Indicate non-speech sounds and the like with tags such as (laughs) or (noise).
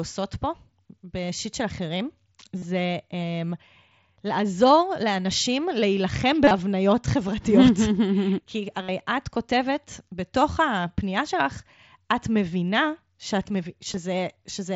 עושות פה, בשיט של אחרים, זה um, לעזור לאנשים להילחם בהבניות חברתיות. (laughs) כי הרי את כותבת בתוך הפנייה שלך, את מבינה שאת מב... שזה, שזה